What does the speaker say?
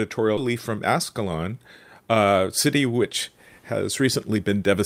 editorial originally from Ashkelon, a uh, city which has recently been